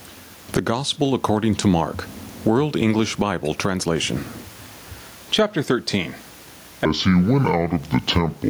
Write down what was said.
The Gospel according to Mark, World English Bible Translation. Chapter 13. As he went out of the temple,